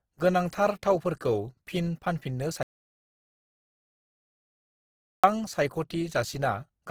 गोनांथार थावफोरखौ फिन फानफिननो गोबां सायख'थि जासिना